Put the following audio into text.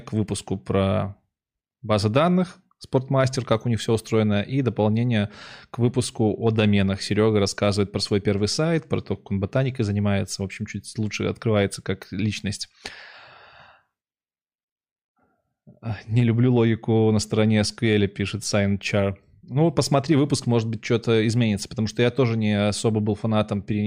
к выпуску про базы данных, Спортмастер, как у них все устроено, и дополнение к выпуску о доменах. Серега рассказывает про свой первый сайт, про то, как он ботаникой занимается, в общем, чуть лучше открывается как личность. Не люблю логику на стороне SQL, пишет Сайнчар. Ну, посмотри выпуск, может быть, что-то изменится, потому что я тоже не особо был фанатом